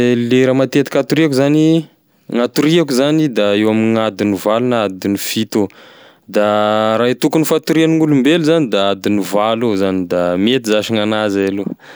lera matetika hatoriako zany gn'hatoriako zany da eo amin'ny adin'ny valo na adin'ny fito eo da raha e tokony fatoriagn'olombelo zany da adin'ny valo eo zany da mety zash gn'anahy zay lo